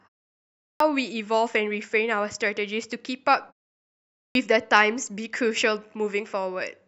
how we evolve and refine our strategies to keep up with the times be crucial moving forward